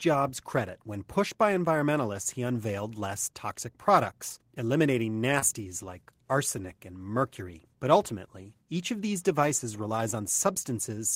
Jobs credit when pushed by environmentalists, he unveiled less toxic products, eliminating nasties like arsenic and mercury. But ultimately, each of these devices relies on substances